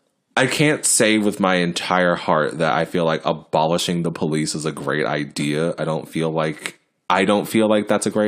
I can't say with my entire heart that I feel like abolishing the police is a great idea. I don't feel like I don't feel like that's a great